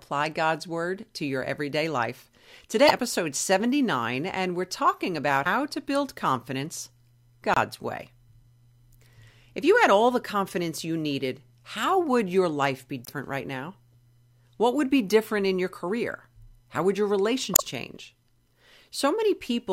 apply God's Word to your everyday life. Today, episode 79, and we're talking about how to build confidence God's way. If you had all the confidence you needed, how would your life be different right now? What would be different in your career? How would your relationships change? so many people